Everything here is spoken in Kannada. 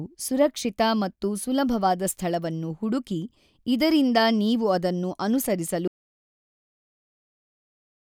ಸುರಕ್ಷಿತ ಮತ್ತು ಸುಲಭವಾದ ಸ್ಥಳವನ್ನು ಹುಡುಕಿ ಇದರಿಂದ ನೀವು ಅದನ್ನು ಅನುಸರಿಸಲು ಪರಿಶೀಲಿಸಲು